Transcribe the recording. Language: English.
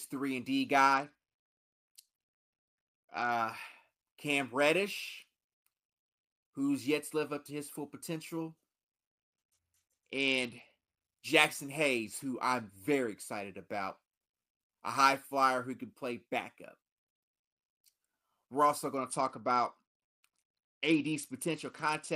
3 and D guy. Uh, Cam Reddish, who's yet to live up to his full potential and Jaxson Hayes, who I'm very excited about, a high flyer who can play backup. We're also going to talk about AD's potential contact,